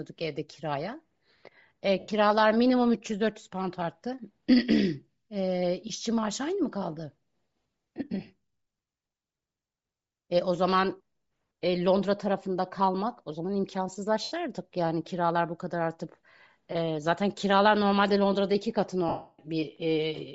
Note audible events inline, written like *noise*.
evde kiraya. Eee, kiralar minimum 300 yüz dört yüz pound arttı. *clears throat* Eee işçi maaşı aynı mı kaldı? E, o zaman e, Londra tarafında kalmak o zaman imkansızlaştı artık. Yani kiralar bu kadar artıp e, zaten kiralar normalde Londra'da iki katı normal bir